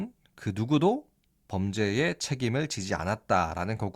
그 누구도 범죄의 책임을 지지 않았다라는 거고요.